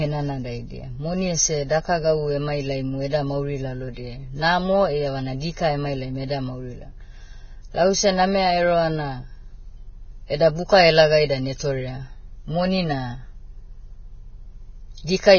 henanadaidia. Moni ese dakagau emailaimu eda mauri lalodiai. Namo eiavana dika emailaim eda mauri lao. Lause namea eroa na, eda buka elagai dan etorea. Moni na, dika